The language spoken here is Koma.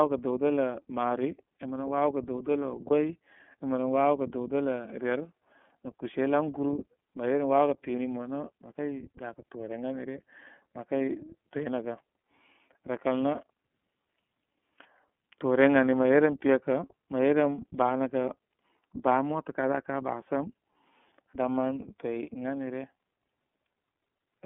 wawogə dəwdələ marori, iremren wawogə dəwdələ gwoy, ire mren wəgogə dəw dələ, ryer, na kushe laŋguru mə reyren wawogə pemi mo nə mə kəy gakə toore ən ani ryə mə kəy toy nəgə. Rə kal nə toore ən ani mə reyten pekə mə reyren banəgə baa, mota ká ga ka ba səm dan mən toy ənani ryə.